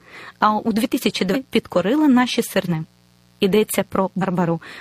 а у 2023 підкорила наші серця Йдеться про Барбару